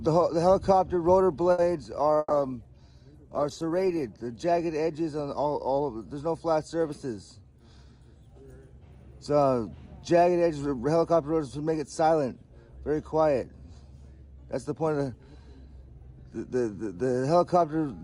the, the helicopter rotor blades are um, are serrated. The jagged edges on all, all of There's no flat surfaces. So jagged edges for helicopter rotors to make it silent, very quiet. That's the point of the, the, the, the helicopter